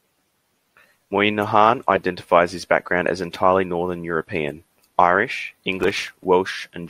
Moynihan identifies his background as entirely Northern European: Irish, English, Welsh, and